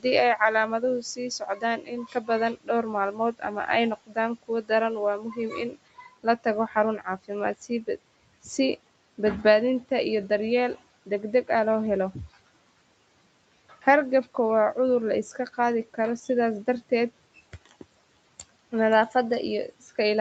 ay calaamaduhu sii socdaan in ka badan dhowr maalmood ama ay noqdaan kuwo daran waa muhiim in la tago xarun caafimaad si baadhitaan iyo daryeel degdeg ah loo helo. Hargabku waa cudur la iska qaadi karo sidaa darteed nadaafadda iyo iska